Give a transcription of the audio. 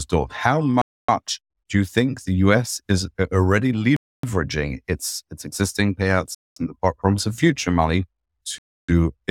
doors. How much do you think the U.S. is uh, already leveraging its its existing payouts and the promise of future money to